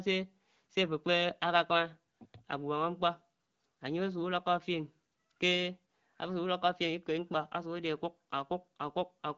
sè àfò ákpè kákámá ágwòngò mkpò ányè ásuk dókó fién kè, ásuk udòkò fién ukèd mkpò ásuk ádè ákuk ákuk